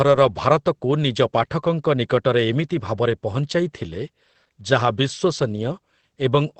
ସହରର ଭାରତକୁ ନିଜ ପାଠକଙ୍କ ନିକଟରେ ଏମିତି ଭାବରେ ପହଞ୍ଚାଇଥିଲେ ଯାହା ବିଶ୍ୱସନୀୟ ଏବଂ